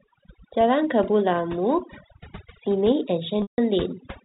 Jalan Kebun Limau Simei and Shenton Lane